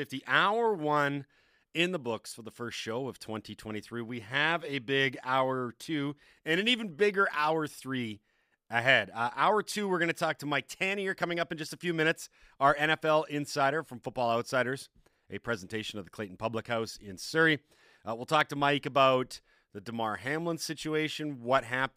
Hour One in the books for the first show of 2023. We have a big hour two and an even bigger hour three ahead. Uh, hour two, we're going to talk to Mike Tanier coming up in just a few minutes, our NFL insider from Football Outsiders, a presentation of the Clayton Public House in Surrey. Uh, we'll talk to Mike about the Damar Hamlin situation, what happened